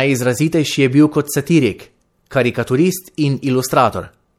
Najizrazitejši je bil kot satirik, karikaturist in ilustrator.